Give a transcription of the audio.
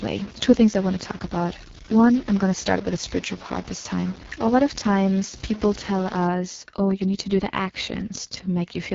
way. Two things I want to talk about. One, I'm going to start with a spiritual part this time. A lot of times people tell us, oh, you need to do the actions to make you feel